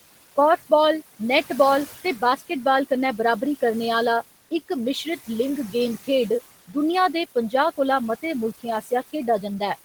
Korfball, netball ते basketball कन्नै बराबरी आह्‌‌‌ला इक मिश्रत लिंग गेंद खेढ, दुनिया दे पंजाह्‌ कोला मते मुल्खें आसेआ खेढा जंदा ऐ।